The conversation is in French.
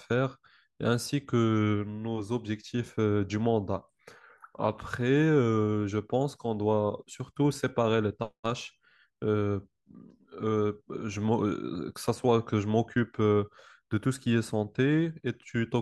faire, ainsi que nos objectifs euh, du mandat. Après, euh, je pense qu'on doit surtout séparer les tâches. Euh, euh, je m'o- euh, que ça soit que je m'occupe euh, de tout ce qui est santé et tu